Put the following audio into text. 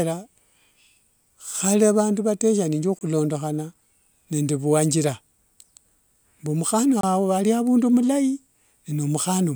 khare vandu vadeshiananga nde khulondokhana nende vuanjira mbu mukhana ariavundu alai ni nomukhana